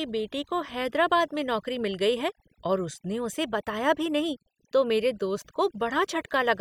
बेटी को हैदराबाद में नौकरी मिल गई है और उसने उसे बताया भी नहीं तो मेरे दोस्त को बड़ा झटका लगा।